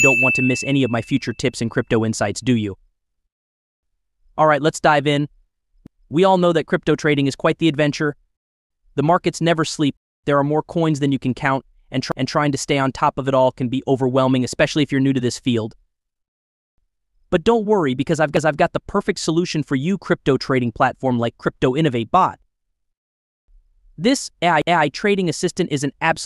don't want to miss any of my future tips and crypto insights, do you? All right, let's dive in. We all know that crypto trading is quite the adventure. The markets never sleep. There are more coins than you can count, and trying to stay on top of it all can be overwhelming, especially if you're new to this field. But don't worry because I've got the perfect solution for you crypto trading platform like Crypto Innovate Bot. This AI trading assistant is an